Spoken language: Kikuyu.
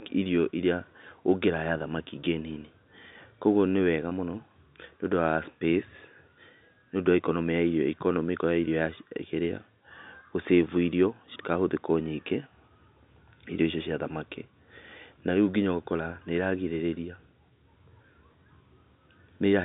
irio irĩa ũngĩrahe thamaki ingĩ nini. Kũguo nĩ wega mũno nĩũndũ wa space, nĩũundũ wa ikonomĩ ya irio, ikonomĩko ya irio, gu- save irio, citikahũthĩkwo nyingĩ, irio icio cia thamaki. Na rĩũ nginya ũgakora nĩiragirĩrĩa, nĩirahe